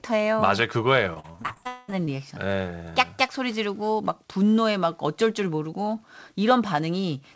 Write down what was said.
캐릭터예요. 맞아요, 그거예요. 맛깔나는 리액션. 예, 예. 깍깍 소리 지르고 막 분노에 막 어쩔 줄 모르고 이런 반응이